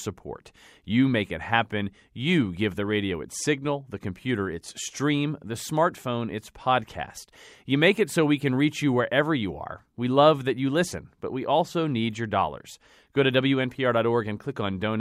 support. You make it happen. You give the radio its signal, the computer its stream, the smartphone its podcast. You make it so we can reach you wherever you are. We love that you listen, but we also need your dollars. Go to WNPR.org and click on Donate